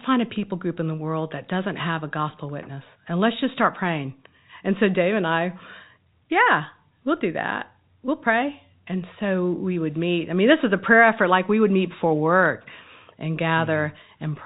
find a people group in the world that doesn't have a gospel witness and let's just start praying and so Dave and I, yeah, we'll do that. We'll pray. And so we would meet. I mean, this is a prayer effort. Like we would meet before work and gather mm-hmm. and